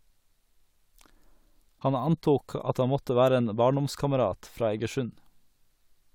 Han antok at han måtte være en barndomskamerat, fra Egersund.